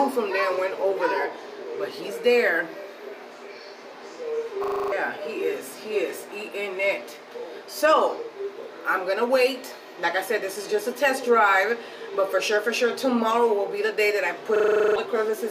from there and went over there. But he's there. yeah, he is. He is eating it. So, I'm going to wait. Like I said, this is just a test drive. But for sure, for sure, tomorrow will be the day that I put the crevices